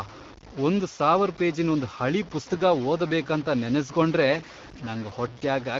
ಒಂದ್ ಸಾವರ್ ಪೇಜಿನ್ ಒಂದ್ ಹಳೀ ಪುಸ್ತಗಾ ಓದಬೇಕಂತ ನೆನಸ್ಗೊಂಡ್ರೇ ನಂಗ್ ಹೊಟ್ಯಾಗ